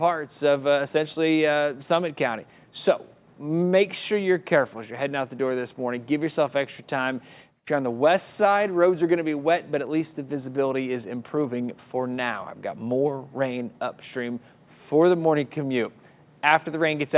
parts of uh, essentially uh, Summit County. So make sure you're careful as you're heading out the door this morning. Give yourself extra time. If you're on the west side, roads are going to be wet, but at least the visibility is improving for now. I've got more rain upstream for the morning commute. After the rain gets